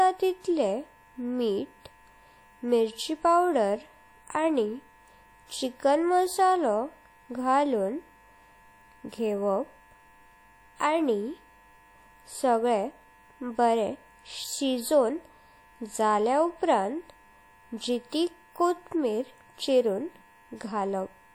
तसें मीत। मिरची पावडर आनी चिकन मसालो घालून घेवप आनी सगळे बरे शिजून झाल्या उप्रांत, जितीं कोत्मीर चिरुन घालपाची।